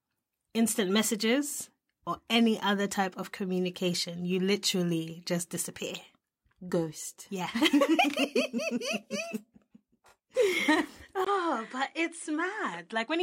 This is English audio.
instant messages, or any other type of communication. You literally just disappear. Ghost. Yeah. oh, but it's mad. Like when